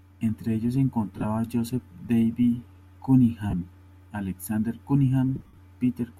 Entre ellos se encontraban Joseph Davey Cunningham, Alexander Cunningham, Peter